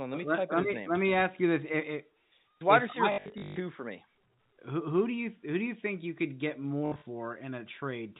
on, let me let, type let in his me, name. Let me ask you this: it, it, wide receiver I, 52 for me. Who, who do you who do you think you could get more for in a trade?